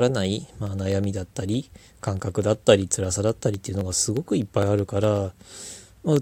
らない、まあ、悩みだったり感覚だったり辛さだったりっていうのがすごくいっぱいあるから、まあ、う